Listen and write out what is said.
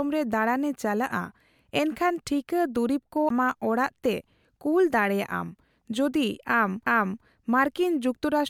ᱨᱮ ᱫᱟᱲᱟᱱᱮ ᱪᱟᱞᱟᱜᱼᱟ, ᱮᱱᱠᱷᱟᱱ ᱴᱷᱤᱠᱟᱹ ᱫᱩᱨᱤᱵ ᱠᱚ ᱟᱢᱟᱜ ᱚᱲᱟᱜ ᱛᱮ ᱠᱩᱞ ᱫᱟᱲᱮᱭᱟᱜᱼᱟᱢ, ᱡᱚᱫᱤ ᱟᱢ ᱢᱟᱨᱠᱤᱱ ᱡᱩᱠᱛᱚᱨᱟᱥᱴᱨᱚ